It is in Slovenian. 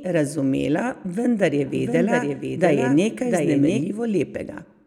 razumela, vendar je vedela, da je nekaj vznemirljivo lepega.